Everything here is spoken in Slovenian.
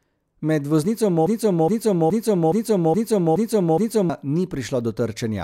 Med voznico mopeda ni prišlo do trčenja.